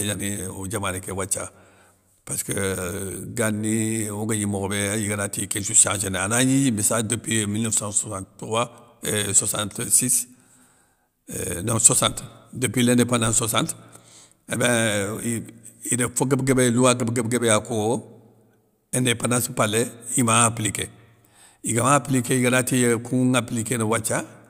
gnani, o diamané ké wathia, passkeu gani ogagni mokhobé i ganatiy késsou sangéné anagni méssa depuis mille neuf cent soixante trois éeehhh soixante six, no soixante depui léndépendansse soixante, ébéinnn ide fo guéb guébé louwa guéb guébé ya ko, indépandansse mpalé ima appliké, igama appliké iganatiy koun applikéné wathia.